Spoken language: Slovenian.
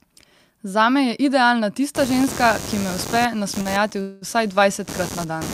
Zame je idealna tista ženska, ki me uspe nasmejati vsaj dvajsetkrat na dan.